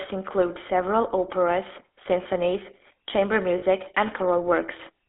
include several operas, symphonies, chamber music, and choral works.